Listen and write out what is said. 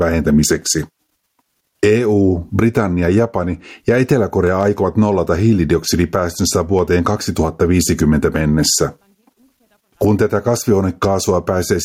vähentämiseksi. EU, Britannia, Japani ja Etelä-Korea aikovat nollata hiilidioksidipäästönsä vuoteen 2050 mennessä. Kun tätä kasvihuonekaasua pääsee